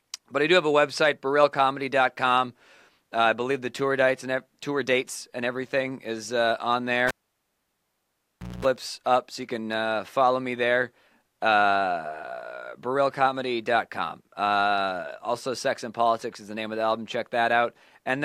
But I do have a website, barilcomedy.com. Uh, I believe the tour dates and ev- tour dates and everything is uh, on there. clips up so you can uh, follow me there. Uh, BurrellComedy.com. Uh, also, Sex and Politics is the name of the album. Check that out. And